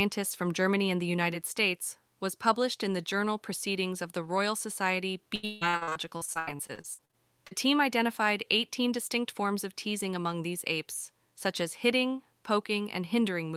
scientists from Germany and the United States, was published in the journal Proceedings of the Royal Society B Biological Sciences. The team identified 18 distinct forms of teasing among these apes, such as hitting, poking, and hindering